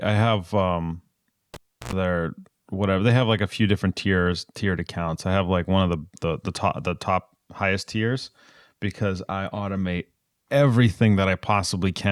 i have um, of their whatever they have like a few different tiers tiered accounts i have like one of the the, the top the top highest tiers because i automate everything that i possibly can